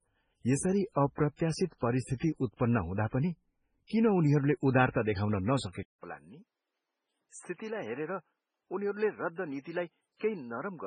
यसरी अप्रत्याशित परिस्थिति उत्पन्न हुँदा पनि किन उनीहरूले उदारता देखाउन नसकेका होलान् नि? स्थितिलाई हेरेर उनीहरूले रद्द नीतिलाई केही नरम